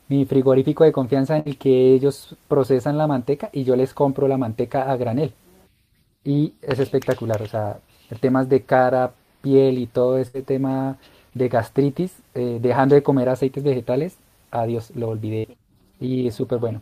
mi frigorífico de confianza en el que ellos procesan la manteca y yo les compro la manteca a granel y es espectacular. O sea, temas de cara, piel y todo ese tema de gastritis, eh, dejando de comer aceites vegetales, adiós, lo olvidé. Y es súper bueno.